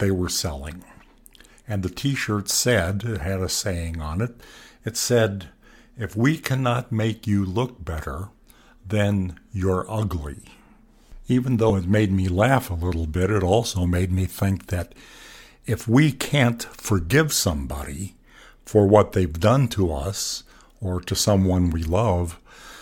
they were selling. And the t shirt said, it had a saying on it, it said, If we cannot make you look better, then you're ugly even though it made me laugh a little bit, it also made me think that if we can't forgive somebody for what they've done to us or to someone we love,